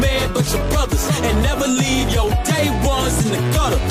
man but your brothers. And never leave your day ones in the gutter.